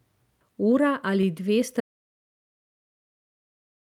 Ura ali dve sta